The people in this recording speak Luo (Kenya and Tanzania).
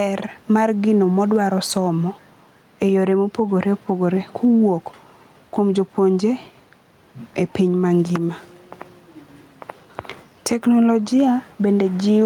mar gino modwaro somo e yore mopogore opogore kowuok kuom jopuonje e piny mangima. Jeknologia bende jiwo